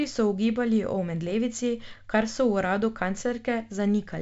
so ugibali o omedlevici, kar so v uradu kanclerke zanikali.